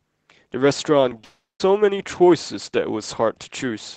the restaurant so many choices that was hard to choose